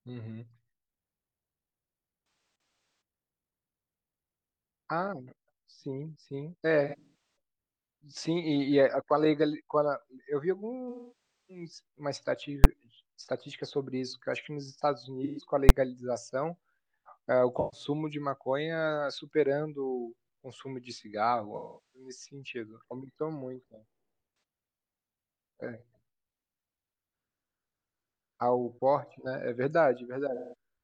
Uhum. Ah, sim, sim. É, sim, e, e a- com a legal, com a- eu vi algum, uma estati- estatística sobre isso, que eu acho que nos Estados Unidos, com a legalização, é, o consumo de maconha superando o consumo de cigarro, nesse sentido. Aumentou muito. né? É, ao porte, né? É verdade, é verdade.